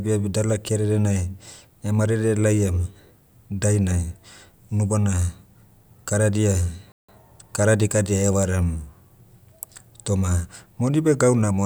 eabia beh dala kererenai, marere laiam, dainai, unubana, karadia, kara dikadia evaram. Toma, moni beh gau namona,